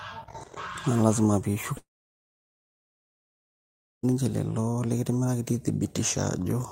naa lasima piishuk sininche lelo likitimirakitia aithibitisha aajo